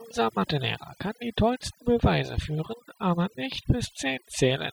Unser Mathe-Lehrer kann die tollsten Beweise führen, aber nicht bis zehn zählen.